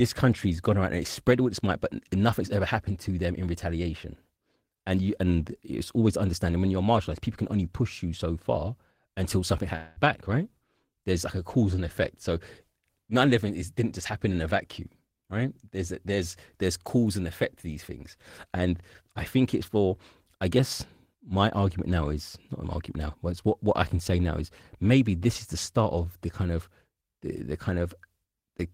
this country's gone around and it's spread all its might, but nothing's ever happened to them in retaliation. And you and it's always understanding when you're marginalized, people can only push you so far until something happens back, right? There's like a cause and effect. So 9-11 is, didn't just happen in a vacuum right? There's there's there's cause and effect to these things, and I think it's for, I guess my argument now is not an argument now, but what what I can say now is maybe this is the start of the kind of the, the kind of the,